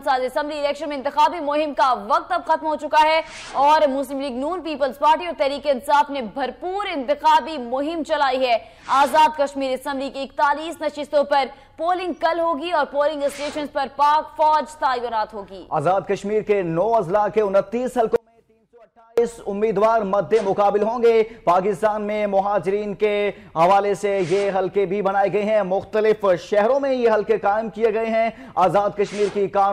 साज assembly election में इंतबी मुहिम का वक्त अब खत्म हो चुका है और मुस्लिम लीग नून पीपल्स पार्टी और तहरीक इंसाफ ने भरपूर इंतबी मुहिम चलाई है आजाद कश्मीर असम्बली की इकतालीस नशिस्तों पर पोलिंग कल होगी और पोलिंग स्टेशन पर पाक फौज तैनात होगी आजाद कश्मीर के नौ अजला के उनतीस हल्कों अट्ठाईस उम्मीदवार मध्य मुकाबिल होंगे पाकिस्तान में महाजरीन के हवाले से ये हल्के भी बनाए गए हैं मुख्तलिफ शहरों में ये हल्के कायम किए गए हैं आजाद कश्मीर की